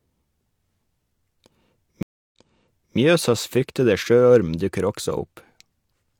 Mjøsas fryktede sjøorm dukker også opp.